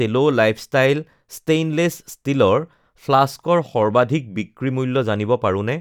চেলো lifestyle stainless ষ্টীলৰ ফ্লাস্কৰ সৰ্বাধিক বিক্ৰী মূল্য জানিব পাৰোনে?